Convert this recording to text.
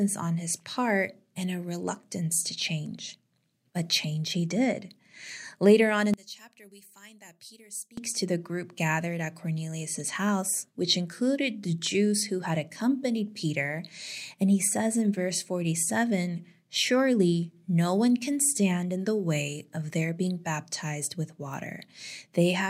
on his part and a reluctance to change. But change he did. Later on in the chapter, we find that Peter speaks to the group gathered at Cornelius' house, which included the Jews who had accompanied Peter. And he says in verse 47 Surely no one can stand in the way of their being baptized with water. They have